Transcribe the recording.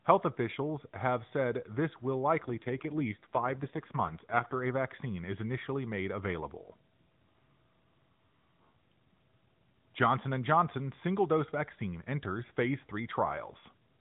Health officials have said this will likely take at least five to six months after a vaccine is initially made available. Johnson & Johnson single-dose vaccine enters phase 3 trials.